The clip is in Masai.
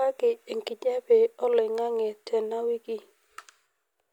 enkijape oloing'ang'e tene wiki